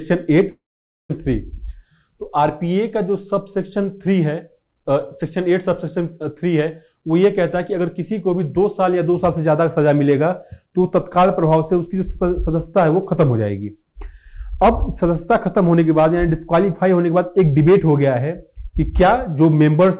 section eight three तो RPA का जो सब सेक्शन थ्री है section eight sub section three है वो ये कहता है कि अगर किसी को भी दो साल या दो साल से ज़्यादा सजा मिलेगा तो तत्काल प्रभाव से उसकी जो सदस्यता है वो खत्म हो जाएगी अब सदस्यता खत्म होने के बाद यानी डिस्कालीफाई होने के बाद एक डिबेट हो गया है कि क्या जो मेंबर्स